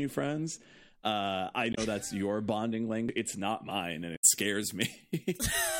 new friends. Uh, I know that's your bonding language. It's not mine, and it scares me.